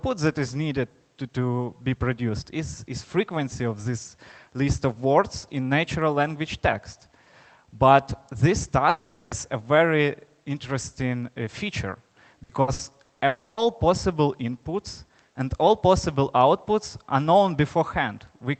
that is needed to, to be produced is, is frequency of this list of words in natural language text. But this task has a very interesting uh, feature because uh, all possible inputs and all possible outputs are known beforehand. We